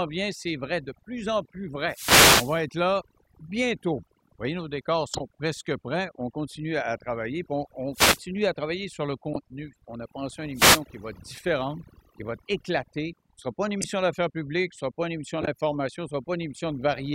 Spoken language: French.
vient, c'est vrai, de plus en plus vrai. On va être là bientôt. Vous voyez, nos décors sont presque prêts. On continue à travailler. on, continue à travailler sur le contenu. On a pensé à une émission qui va être différente, qui va être éclatée. Ce ne sera pas une émission d'affaires publiques, ce ne sera pas une émission d'information, ce ne sera pas une émission de variété,